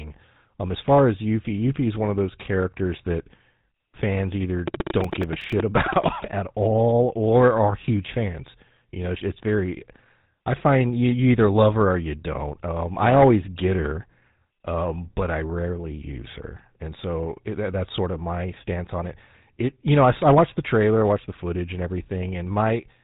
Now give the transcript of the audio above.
Um, as far as Yuffie, Yuffie is one of those characters that fans either don't give a shit about at all or are huge fans. You know, it's very. I find you, you either love her or you don't. Um, I always get her, um, but I rarely use her, and so it, eh, that, that's sort of my stance on it. It, you know, I, I watched the trailer, I watched the footage and everything, and my